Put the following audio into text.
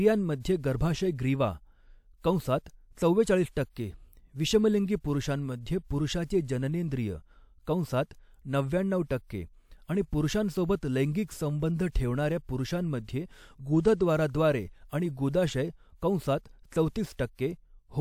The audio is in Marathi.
स्त्रियांमध्ये गर्भाशय ग्रीवा कंसात चव्वेचाळीस टक्के, विषमलिंगी पुरुषांमध्ये पुरुषाचे जननेंद्रिय कंसात नव्याण्णऊ टक्के, आणि पुरुषांसोबत लैंगिक संबंध ठेवणाऱ्या पुरुषांमध्ये गुदद्वाराद्वारे आणि गुदाशय कंसात चौतीस टक्के